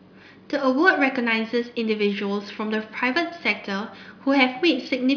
the award recognises individuals from the private sector who have made significant